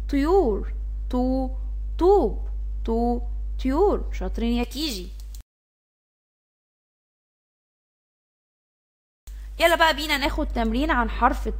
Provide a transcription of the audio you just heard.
طيور تو طوب تو طيور شاطرين يا كيجي يلا بقى بينا ناخد تمرين عن حرف